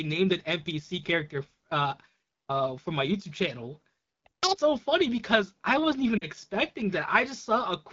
named an npc character uh uh for my youtube channel and it's so funny because i wasn't even expecting that i just saw a